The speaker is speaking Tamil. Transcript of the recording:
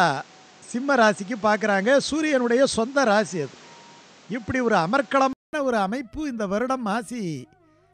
சிம்ம ராசிக்கு பார்க்குறாங்க சூரியனுடைய சொந்த ராசி அது இப்படி ஒரு அமர்க்களமான ஒரு அமைப்பு இந்த வருடம் மாசி